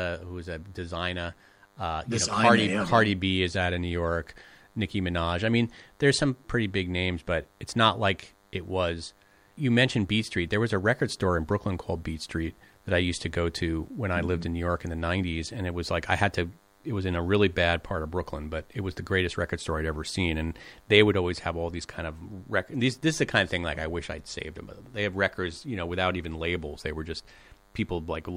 who is a Desiigner. Uh, you know, Cardi, yeah. Cardi B is out of New York. Nicki Minaj. I mean, there's some pretty big names, but it's not like it was. You mentioned Beat Street. There was a record store in Brooklyn called Beat Street that I used to go to when I lived mm-hmm. in New York in the 90s. And it was like I had to, it was in a really bad part of Brooklyn, but it was the greatest record store I'd ever seen. And they would always have all these kind of records. this is the kind of thing like I wish I'd saved them. They have records, you know, without even labels. They were just people like